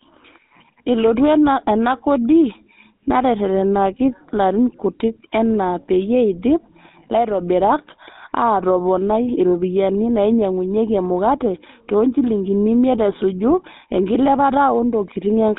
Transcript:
Elotu ena kodi nateretenaki larin kutik enaa peyie eidip laitobirak aatoponai iropiyiani naainyangunyiaki emukate toonjilingini imiet esuju enkilepata oontokitin